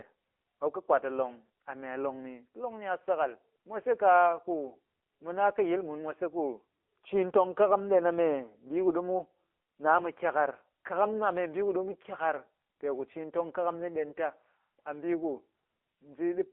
mop kɨ kwat a long. A mii a long nii? Long ni a sakal. Mwase kaaku, mu naa kɨ yil mun mwase ku ciin tong kakam ɗen a mee mbii ku ɗimu naa kyakar. Kakam a mee mbii ku ɗimu kyakar. Peeku ciin tong kakam ni ɗen ta. A mbii ku nji ɗi pɨ